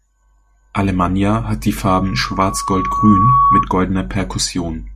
Alemannia hat die Farben „schwarz-gold-grün“ mit goldener Perkussion.